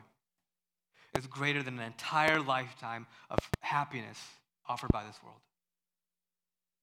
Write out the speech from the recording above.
is greater than an entire lifetime of happiness offered by this world.